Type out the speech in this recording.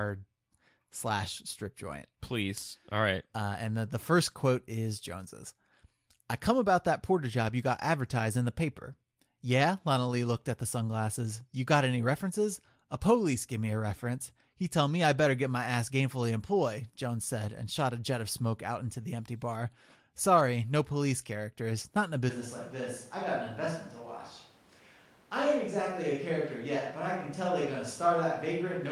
slash strip joint. Please. All right. Uh, and the, the first quote is Jones's. I come about that porter job you got advertised in the paper. Yeah, Lana Lee looked at the sunglasses. You got any references? A police give me a reference. He tell me I better get my ass gainfully employed, Jones said, and shot a jet of smoke out into the empty bar. Sorry, no police characters. Not in a business like this. I got an investment to watch. I ain't exactly a character yet, but I can tell they gonna star that vagrant, no visible